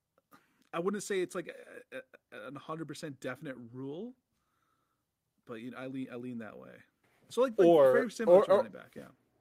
I wouldn't say it's like a, a, an 100% definite rule, but you know, I lean I lean that way. So like, like or, very similar or, to running back, yeah.